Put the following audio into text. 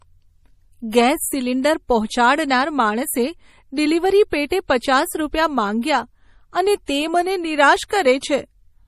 Gas cylinder પહોંચાડનાર માણસે delivery પેટે પચાસ રૂપિયા માંગ્યા અને તે મને નિરાશ કરે છે.